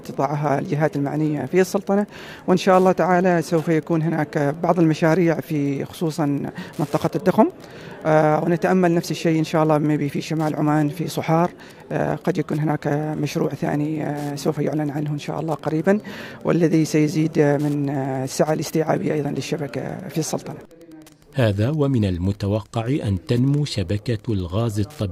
التي تضعها الجهات المعنية في السلطنة وإن شاء الله تعالى سوف يكون هناك بعض المشاريع في خصوصا منطقة التخم آه، ونتأمل نفس الشيء إن شاء الله في شمال عمان في صحار آه، قد يكون هناك مشروع ثاني سوف يعلن عنه إن شاء الله قريبا والذي سيزيد المزيد من السعة الاستيعابية أيضا للشبكة في السلطنة هذا ومن المتوقع أن تنمو شبكة الغاز